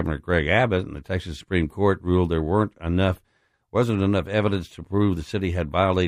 Governor Greg Abbott, and the Texas Supreme Court ruled there weren't enough, wasn't enough evidence to prove the city had violated